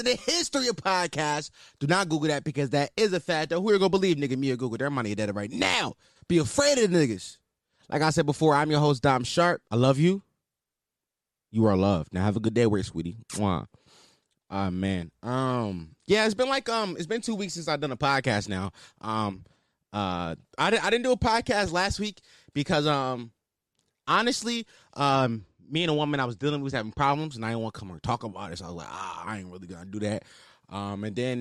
the history of podcasts. Do not Google that because that is a fact. Who are gonna believe, nigga? Me or Google? Their money dead right now. Be afraid of the niggas. Like I said before, I'm your host, Dom Sharpe. I love you. You are loved. Now have a good day, where sweetie. Mwah. Ah uh, man. Um yeah, it's been like um it's been 2 weeks since I've done a podcast now. Um uh, I, I didn't do a podcast last week because um, honestly, um, me and a woman I was dealing with was having problems, and I didn't want to come and talk about it. So I was like, ah, I ain't really gonna do that. Um, and then